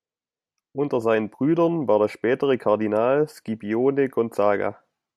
Unter seinen Brüdern war der spätere Kardinal Scipione Gonzaga.